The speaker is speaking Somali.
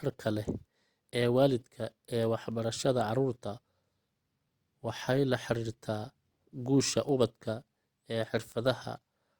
leh ee waalidka ee waxbarashada carruurta waxay la xiriirtaa guusha ubadka ee xirfadaha